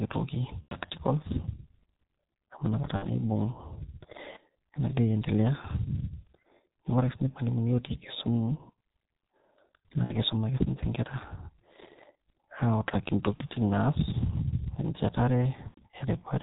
toki practicals amu nakata naa iibung' enagira aiendelea, neeku ore ake siniche irmalimuni ootii Kisumu naa kiisum ake sininche nkera autaki ntokitin naas enchetare, eripare,